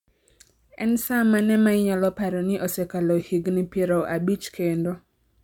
En saa mane ma inyalo paro ni osekalo higni piero abich kendo